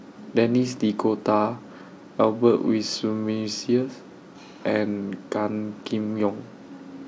Denis D'Cotta Albert Winsemius and Gan Kim Yong